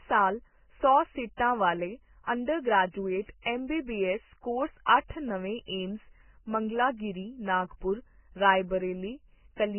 ਸਾਲ ਸੌ ਸੀਟਾਂ ਵਾਲੇ undergraduate M B B S course ਅੱਠ ਨਵੇਂ ਏਮਜ਼ ਮੰਗਲਾਗੀਰੀ, ਨਾਗਪੁਰ, ਰਾਏਬਰੇਲੀ,